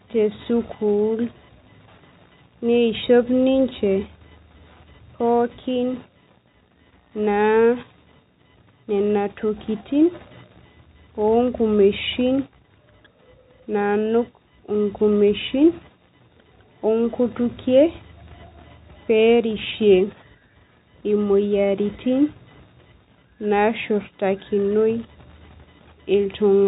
tesukuul nemiisho ninche pookin naa nena tokitin oonkumeishin naanuk enkumeshin onkutukie pee erishie imoyiaritin naashurtakinoi iltung'anak.